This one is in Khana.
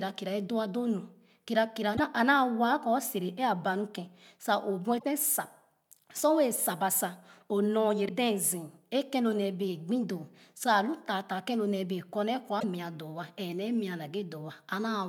kerakera a doo adoo nu kerakera a naa wa kͻ o sere a ba nu ken sa o buefe sab sor wεε sab ba sa o nor yere dee zii a ken lo nee bee gbi doo sa a lu taafaa ken lo nee kͻ nee kͻ meah doo εε naa meah naghe doo'anaa